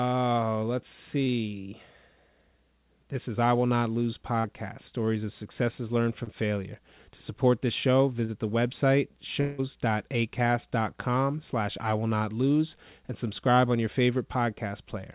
Uh, let's see. This is I Will Not Lose podcast, stories of successes learned from failure. To support this show, visit the website shows.acast.com slash I Will Not Lose and subscribe on your favorite podcast player